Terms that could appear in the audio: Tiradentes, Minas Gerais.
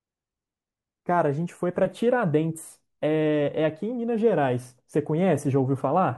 Cara, a gente foi para Tiradentes. É, é aqui em Minas Gerais. Você conhece? Já ouviu falar?